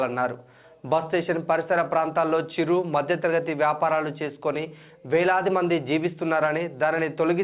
చేయాలన్నారు bus station పరిసర ప్రాంతాల్లో చిరు మధ్యతరగతి వ్యాపారాలు చేసుకొని వేలాది మంది జీవిస్తున్నారని దానిని తొలగిస్తే